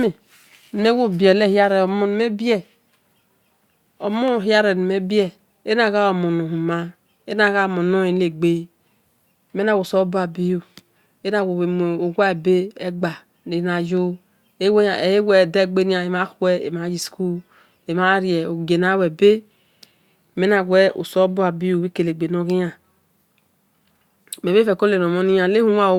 omonim mhe bie hia enagha yi omono he leghe mhen na mhe who salo bua obilu ena bhe muowa ebe egeba school mhe nawa alobua obilu bhi ikelegbe noghiyan mhe bhe feko henomho